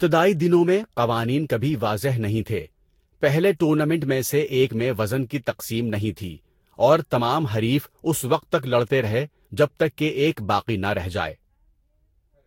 ابتدائی دنوں میں، قوانین کبھی واضح نہیں تھے، پہلے ٹورنامنٹ میں سے ایک میں وزن کی تقسیم نہیں تھی اور تمام حریف اس وقت تک لڑتے رہے جب تک کہ ایک باقی نہ رہ جائے۔